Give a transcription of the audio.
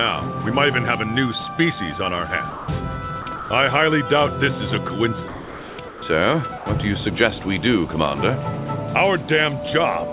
now, we might even have a new species on our hands. I highly doubt this is a coincidence. So, what do you suggest we do, Commander? Our damn jobs.